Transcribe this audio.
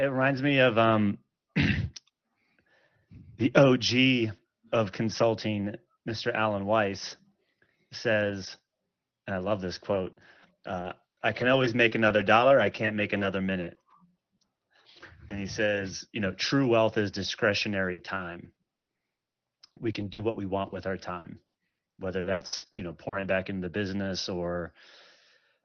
it reminds me of um, the OG of consulting, Mr. Alan Weiss, says, and I love this quote uh, I can always make another dollar, I can't make another minute. And he says, you know, true wealth is discretionary time. We can do what we want with our time whether that's you know pouring back into the business or